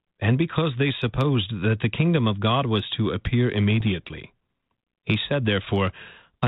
and because they supposed that the kingdom of God was to appear immediately. He said, therefore, A